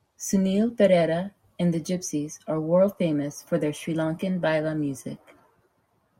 Sunil Perera and the Gypsies are world-famous for their Sri Lankan baila music.